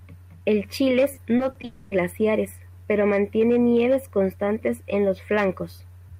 El Chiles no tiene glaciares pero mantiene nieves constantes en los flancos.